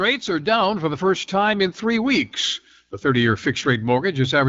rates are down for the first time in three weeks. The 30 year fixed rate mortgage is